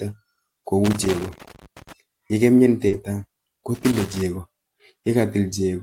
kou chego. Yikemien teta kotile chego, yekatil chego